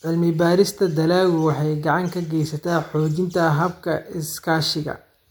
Cilmi-baarista dalaggu waxay gacan ka geysataa xoojinta hababka iskaashiga.